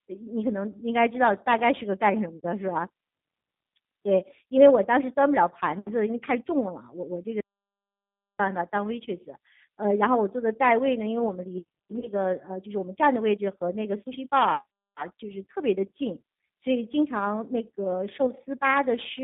呃你可能应该知道大概是个干什么的，是吧？对，因为我当时端不了盘子，因为太重了，我我这个办法当 waitress。呃，然后我做的代位呢，因为我们离那个呃就是我们站的位置和那个 sushi bar 就是特别的近，所以经常那个寿司吧的师